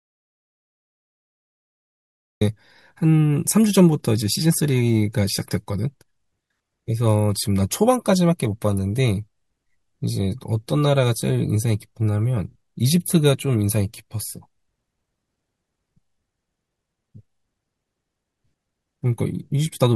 이제 한 3주 전부터 이제 시즌 3가 시작됐거든. 그래서 지금 나 초반까지밖에 못 봤는데 이제 어떤 나라가 제일 인상이 깊었냐면 이집트가 좀 인상이 깊었어. 그러니까 이- 이집트 나도